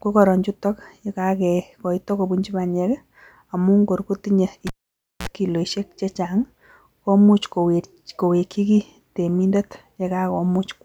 ko koron chutok ye kakekoito kobunchi panyek ii, amun kor kotinye kiloisiek che chang ii, komuch kowekchi kiy temindet ye kakomuch